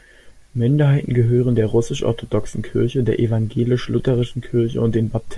Minderheiten gehören der russisch-orthodoxen Kirche, der evangelisch-lutherischen Kirche und den